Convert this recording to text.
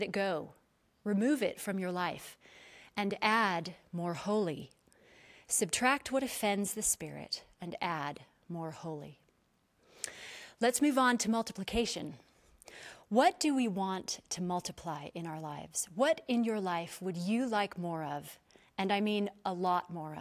it go, remove it from your life, and add more holy. Subtract what offends the Spirit and add more holy. Let's move on to multiplication. What do we want to multiply in our lives? What in your life would you like more of? And I mean a lot more